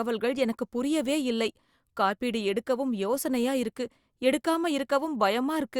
தகவல்கள் எனக்கு புரியவே இல்லை. காப்பீடு எடுக்கவும் யோசனையா இருக்கு. எடுக்காம இருக்கவும் பயமா இருக்கு.